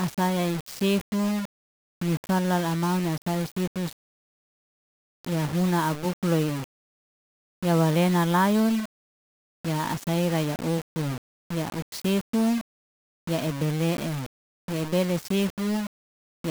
saya i sefu, ni falala amaun na sai sefus, yahuna buna abuk loy, ya walena layun ya asai ra ya ukum ya uk sefu, ya ebele'e, ya ebele sifu, ya